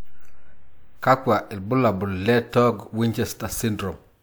Kakwa ibulabul le Torg Winchester syndrome?